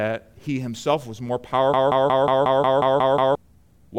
That he himself was more powerful